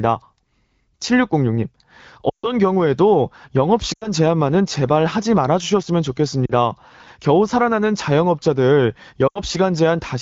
7606님, 어떤 경우에도 영업시간 제한만은 제발 하지 말아주셨으면 좋겠습니다. 겨우 살아나는 자영업자들 영업시간 제한 다시